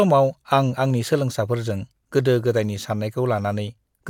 समाव, आं आंनि सोलोंसाफोरजों गोदो-गोदायनि साननायखौ लानानै